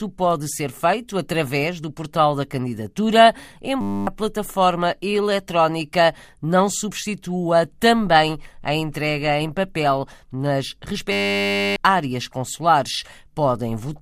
pode ser feito através do portal da candidatura, embora a plataforma eletrónica não substitua também a entrega em papel nas respectivas áreas consulares. Podem